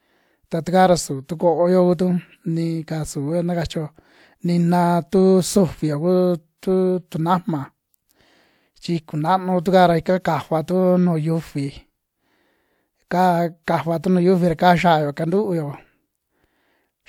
ta tuka ra suu tu kooyo kutu nika suua na kachio, nina u sufio kuu tu tunajma chi iku naanu kutu'ka ra ika kafatu nuu yufi, ka kafatu nuu yufi ra ka xia kantuyuo